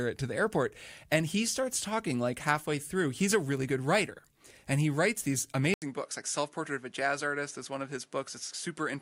to the airport, and he he starts talking like halfway through. He's a really good writer. And he writes these amazing books, like Self Portrait of a Jazz Artist is one of his books. It's a super